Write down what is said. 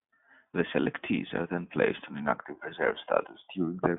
The selectees are then placed on inactive reserve status during their